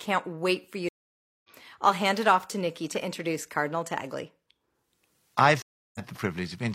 can't wait for you I'll hand it off to Nicky to introduce Cardinal Tagle. I've had the privilege of